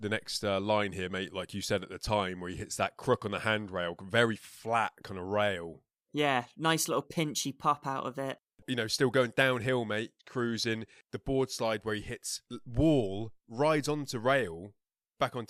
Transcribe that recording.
The next uh, line here, mate, like you said at the time, where he hits that crook on the handrail, very flat kind of rail. Yeah, nice little pinchy pop out of it. You know, still going downhill, mate, cruising. The board slide where he hits wall, rides onto rail, back onto